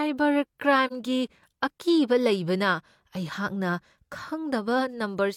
cyber ꯀ꯭ꯔꯥꯏꯝꯒꯤ ꯑꯀꯤꯕ ꯂꯩꯕꯅ ꯑꯩꯍꯥꯛꯅ ꯈꯪꯗꯕ